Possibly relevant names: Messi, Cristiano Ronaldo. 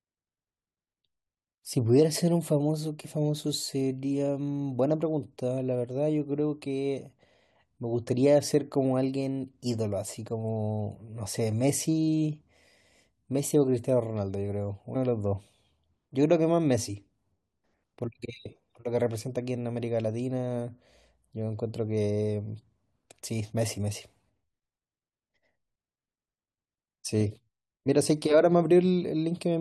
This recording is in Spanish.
Si pudiera ser un famoso, ¿qué famoso sería? Mm, Buena pregunta. La verdad, yo creo que me gustaría ser como alguien ídolo, así como, no sé, Messi. Messi o Cristiano Ronaldo, yo creo. Uno de los dos. Yo creo que más Messi, por lo que, por lo que representa aquí en América Latina. Yo encuentro que sí, Messi, Messi. Sí. Mira, sé que ahora me abrió el, el link que me